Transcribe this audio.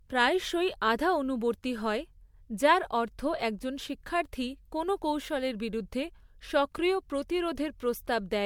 প্রায়শই আধা অনুবর্তী হয়, যার অর্থ একজন শিক্ষার্থী কোনও কৌশলের বিরুদ্ধে সক্রিয় প্রতিরোধের প্রস্তাব দেয়